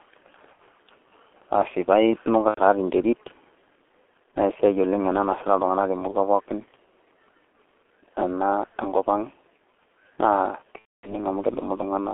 asi ,paa inukaa taa tenterit, naa esiai ena naasita iltunganak temurua pookin, naa oleng amu kedumu iltunganak.